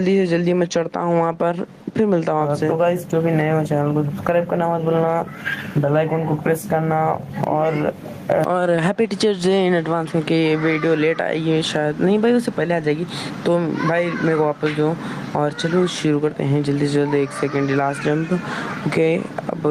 जल्दी से जल्दी मैं चढ़ता हूँ वहाँ पर फिर मिलता हूँ आपसे तो गाइस जो भी नए हो चैनल को सब्सक्राइब करना मत भूलना बेल आइकन को प्रेस करना और uh, और happy teachers day in advance क्योंकि ये वीडियो लेट आएगी शायद नहीं भाई उससे पहले आ जाएगी तो भाई मेरे को वापस जो और चलो शुरू करते हैं जल्दी से जल्दी एक सेकेंड लास्ट जंप ओके अब